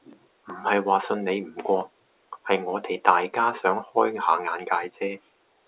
唔係話信你唔過，係我哋大家想開吓眼界啫